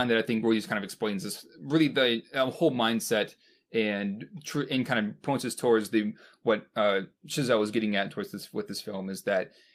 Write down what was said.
that I think really just kind of explains this, really the uh, whole mindset and tr- and kind of points us towards the what uh, Chazelle was getting at towards this with this film is that